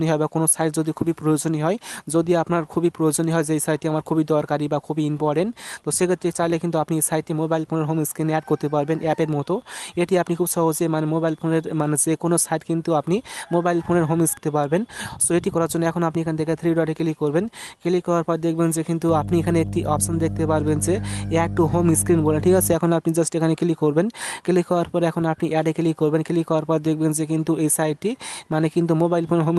হয় বা কোনো সাইড যদি খুবই প্রয়োজনীয় হয় যদি আপনার খুবই প্রয়োজনীয় হয় যে এই সাইডটি আমার খুবই দরকারি বা খুবই ইম্পর্টেন্ট তো সেক্ষেত্রে চাইলে কিন্তু আপনি এই সাইডটি মোবাইল ফোনের হোম স্ক্রিনে অ্যাড করতে পারবেন অ্যাপের মতো এটি আপনি খুব সহজে মানে মোবাইল ফোনের মানে যে কোনো সাইট কিন্তু আপনি আপনি মোবাইল ফোনের হোম স্ক্রিনে পারবেন সো এটি করার জন্য এখন আপনি এখান থেকে থ্রি ডটে ক্লিক করবেন ক্লিক করার পর দেখবেন যে কিন্তু আপনি এখানে একটি অপশান দেখতে পারবেন যে অ্যাড টু হোম স্ক্রিন বলে ঠিক আছে এখন আপনি জাস্ট এখানে ক্লিক করবেন ক্লিক করার পর এখন আপনি অ্যাডে ক্লিক করবেন ক্লিক করার পর দেখবেন যে কিন্তু এই সাইটটি মানে কিন্তু মোবাইল ফোন হোম